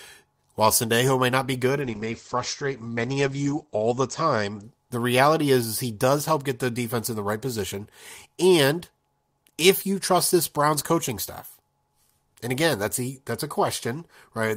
While Sendejo may not be good and he may frustrate many of you all the time, the reality is, is he does help get the defense in the right position. And if you trust this Browns coaching staff, and again, that's a that's a question, right?